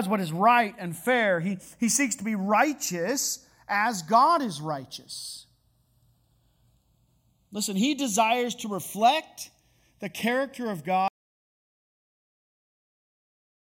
what is right and fair. He, he seeks to be righteous as God is righteous. Listen, he desires to reflect the character of God